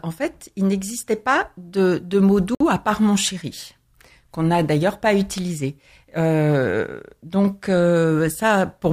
en fait, il n'existait pas de, de mot doux à part mon chéri qu'on n'a d'ailleurs pas utilisé. Euh, donc euh, ça, pour